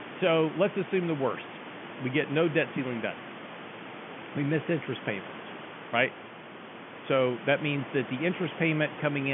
So let's assume the worst. We get no debt ceiling done. We miss interest payments. Right. So that means that the interest payment coming